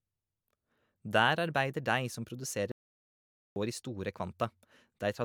Der arbeider dei som produserer går i store kvanta, dei